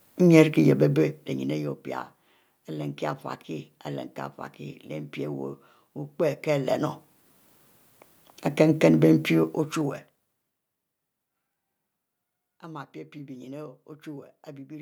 ninn ari yebie bie leh opie Ilerm-kie lern kie afie kie leh mpi iwu opie kie lernu ari kinn-kinn leh mpi iwu ochuwue ari mie pie-pie benyin ochuwue ari bie